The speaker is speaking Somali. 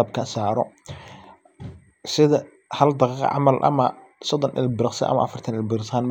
dabka saaro. Sida hal daqiiqo camal sodon il biriqsi ama afartan il biriqsi